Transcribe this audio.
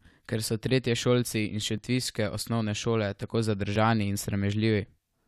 Ker so tretješolci iz šentviške osnovne šole tako zadržani in sramežljivi?